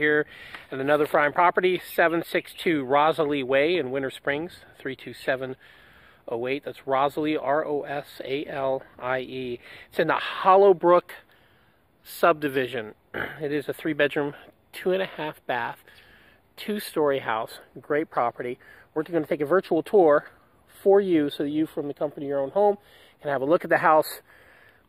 here at another prime property, 762 Rosalie Way in Winter Springs, 32708. That's Rosalie, R-O-S-A-L-I-E. It's in the Hollowbrook subdivision. It is a three-bedroom, two-and-a-half bath, two-story house. Great property. We're going to take a virtual tour for you so that you, from the comfort of your own home, can have a look at the house